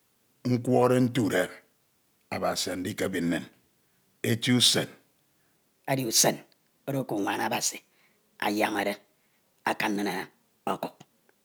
nkwode nture Abasi andikebid min. Eti usen edi usen oro eke unwana Abasi ayiamade akan min okuk.